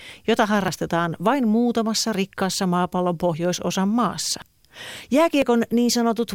jota harrastetaan vain muutamassa rikkaassa maapallon pohjoisosan maassa – Jääkiekon niin sanotut